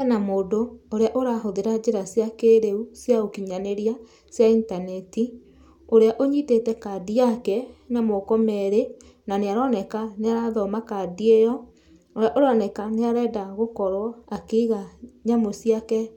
Hena mũndũ, ũrĩa ũrahũthĩra njĩra cia kĩrĩu, cia ũkinyanĩria, cia intaneti, ũrĩa ũnyitĩte kandi yake na moko merĩ, na nĩaroneka nĩarathoma kandi ĩyo, ũrĩa ũroneka nĩarenda gũkorwo akĩiga nyamũ ciake